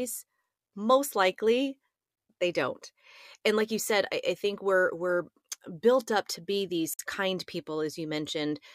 most likely they don't and like you said I, I think we're we're built up to be these kind people as you mentioned